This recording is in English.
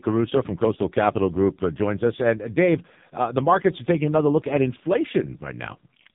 Caruso from Coastal Capital Group uh, joins us. And uh, Dave, uh, the markets are taking another look at inflation right now.